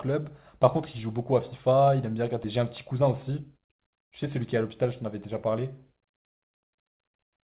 club. Par contre, il joue beaucoup à FIFA, il aime bien regarder j'ai un petit cousin aussi, tu sais, celui qui est à l'hôpital, je t'en avais déjà parlé.